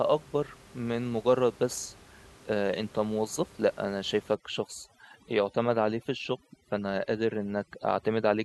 أكبر من مجرد بس آه أنت موظف لأ أنا شايفك شخص يعتمد عليه في الشغل فأنا قادر إنك أعتمد عليك